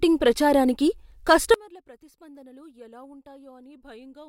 ప్రచారానికి కస్టమర్ల ప్రతిస్పందనలు ఎలా ఉంటాయో అని భయంగా